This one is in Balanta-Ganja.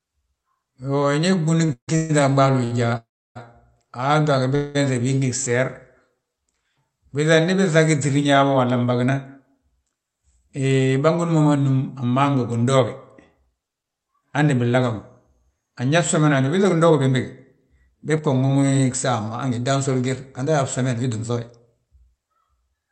We ñe ɓuni ggít a ɓaalu ujaa, a waati we a gibenŧe bigi ngi gseer. Ubiiŧa, ndi biŧagi ŧiriñe habo wolla mbagan, he bângi núm ma núm a maangu gindooga. Hande binlaga ma, nyaa fsomen haj, ubiiŧa gindoogi bembe, bég bà nwomi gsaam ma han gi dan soli gir, gandi uyaa mo fsomen wii tti ŧooyi.